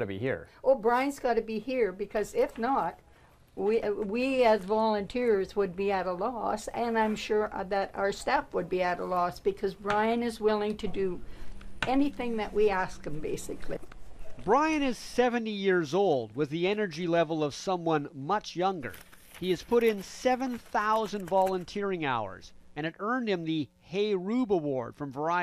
to be here. Oh, Brian's got to be here because if not, we, uh, we as volunteers would be at a loss, and I'm sure uh, that our staff would be at a loss because Brian is willing to do anything that we ask him, basically. Brian is 70 years old with the energy level of someone much younger. He has put in 7,000 volunteering hours, and it earned him the Hey Rube Award from